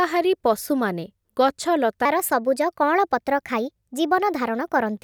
ପଶୁମାନେ, ଗଛଲତାର ସବୁଜ କଅଁଳ ପତ୍ର ଖାଇ, ଜୀବନ ଧାରଣ କରନ୍ତି